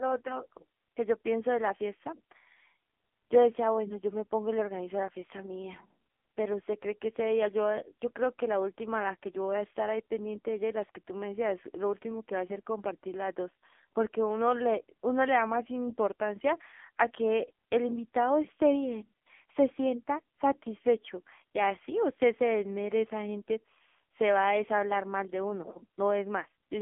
lo otro que yo pienso de la fiesta? Yo decía, bueno, yo me pongo y le organizo la fiesta mía. Pero usted cree que ese día, yo, yo creo que la última, a la que yo voy a estar ahí pendiente de ella y las que tú me decías, lo último que va a hacer compartir las dos, porque uno le, uno le da más importancia a que el invitado esté bien, se sienta satisfecho y así usted se desmere, esa gente se va a deshablar mal de uno, no es más, yo